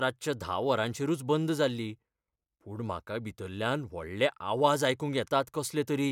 रातच्या धा वरांचेरूच बंद जाल्ली, पूण म्हाका भितरल्यान व्हडले आवाज आयकूंक येतात कसलेतरी.